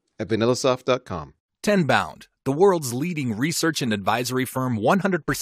at vanillasoft.com. Tenbound, the world's leading research and advisory firm 100%